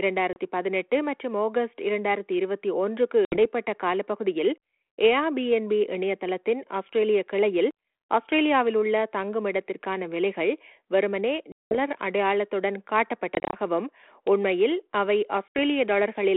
இரண்டாயிரத்தி பதினெட்டு மற்றும் ஆகஸ்ட் இரண்டாயிரத்தி இருபத்தி ஒன்றுக்கு இடைப்பட்ட காலப்பகுதியில் ஏஆபிஎன்பி இணையதளத்தின் ஆஸ்திரேலிய கிளையில் ஆஸ்திரேலியாவில் உள்ள தங்குமிடத்திற்கான விலைகள் வெறுமனே டாலர் அடையாளத்துடன் காட்டப்பட்டதாகவும் உண்மையில் அவை ஆஸ்திரேலிய டாலர்களில்